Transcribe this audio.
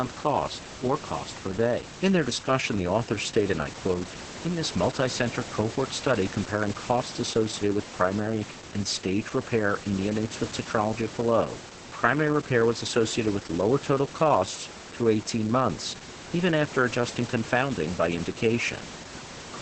month cost or cost per day. In their discussion, the authors state, and I quote, in this multicenter cohort study comparing costs associated with primary and stage repair in neonates with tetralogy of Fallot, primary repair was associated with lower total costs through 18 months, even after adjusting confounding by indication.